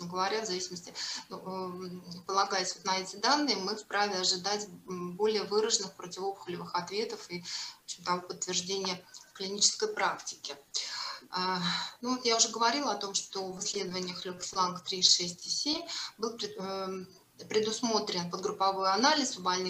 говоря, в зависимости, ну, эм, полагаясь вот на эти данные, мы вправе ожидать более выраженных противоопухолевых ответов и там, подтверждения клинической практике. А, ну, вот я уже говорила о том, что в исследованиях Люксланг 3, 6 и 7 был эм, предусмотрен подгрупповой анализ у больных